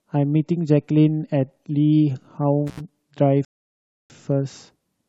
I'm meeting Jaqueline at Li Hong Drive first